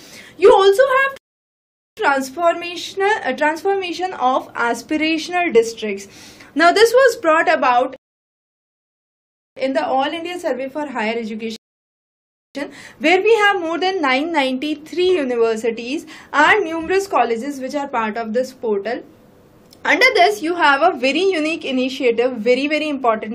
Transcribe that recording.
You also have transformational uh, transformation of aspirational districts now this was brought about in the All India Survey for Higher Education where we have more than 993 universities and numerous colleges which are part of this portal under this you have a very unique initiative very very important